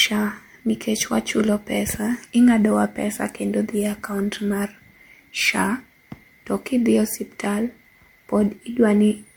sha, nikech wa chulo pesa, ing'ado wa pesa kendo dhi e account mar sha.to ki idhi e osiptal pod idwaro ni